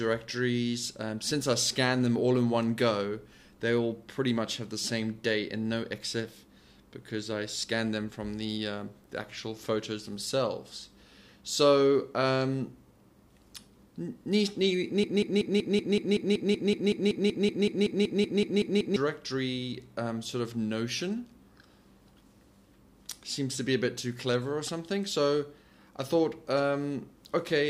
directories. Um, since I scanned them all in one go, they all pretty much have the same date and no EXIF because I scanned them from the, um, the actual photos themselves. So, um, neat, neat, neatly directory um, sort of notion. Seems to be a bit too clever or something. So I thought, um, okay,